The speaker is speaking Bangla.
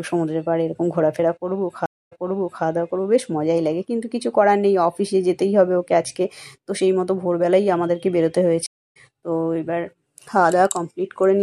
সমুদ্রের পাড়ে এরকম ঘোরাফেরা করবো খাওয়া দাওয়া করবো বেশ মজাই লাগে কিন্তু কিছু করার নেই অফিসে যেতেই হবে ওকে আজকে তো সেই মতো ভোরবেলাই আমাদেরকে বেরোতে হয়েছে তো এবার খাওয়া দাওয়া কমপ্লিট করে